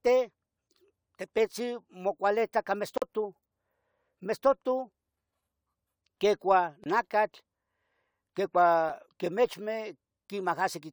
tepetzin mocuileta ca mestotu,. mestotu quiecua nacatl, quicua quimichmeh, quimahahsi